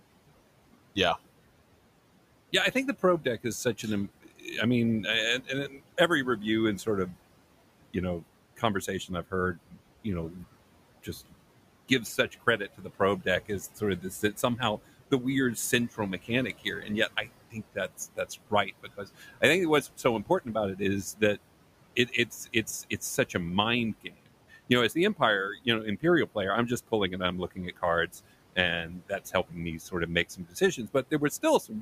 yeah yeah i think the probe deck is such an i mean and, and every review and sort of you know conversation i've heard you know just gives such credit to the probe deck is sort of this somehow the weird central mechanic here and yet i think that's that's right because i think what's so important about it is that it, it's it's it's such a mind game. You know, as the Empire, you know, Imperial player, I'm just pulling and I'm looking at cards, and that's helping me sort of make some decisions. But there were still some